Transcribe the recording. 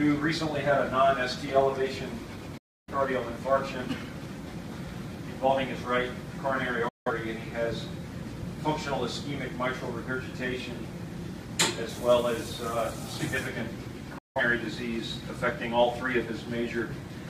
who recently had a non-ST elevation myocardial infarction involving his right coronary artery, and he has functional ischemic mitral regurgitation as well as uh, significant coronary disease affecting all three of his major